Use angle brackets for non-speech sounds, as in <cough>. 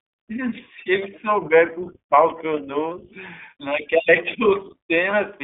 <laughs> Se ele soubesse os pau que eu dou naquela <laughs> cena,